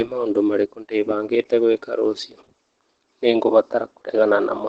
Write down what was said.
maũndũ marĩkũ ndĩbangĩte gwĩka rũciũ nĩ ngũbatara kũregana namo